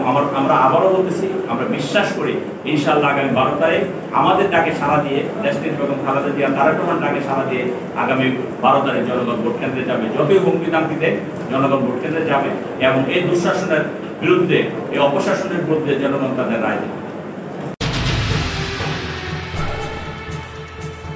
আমরা আমরা আবারও বলতেছি আমরা বিশ্বাস করি ইনশাল্লাহ আগামী বারো তারিখ আমাদের ডাকে সাড়া দিয়ে ন্যাশনাল বেগম খালাদা দিয়া তারেক রহমান ডাকে সাড়া দিয়ে আগামী বারো তারিখ জনগণ ভোট কেন্দ্রে যাবে যতই হুমকি জনগণ ভোট কেন্দ্রে যাবে এবং এই দুঃশাসনের বিরুদ্ধে এই অপশাসনের বিরুদ্ধে জনগণ তাদের রায় দেবে